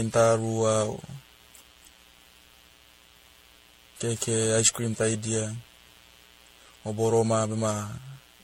wine ta rua o, keke ice cream taidia, o boroma bema,